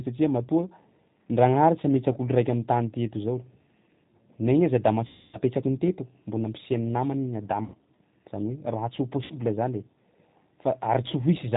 satsia matoa Ndragnahary tsy ametsaky olo raiky am'tany ty eto zao na igny aza Adama napetsakiny teto mbo nampisiany namany i Adama zany hoe rah tsy ho possibla zany fa ary tsy ho hisy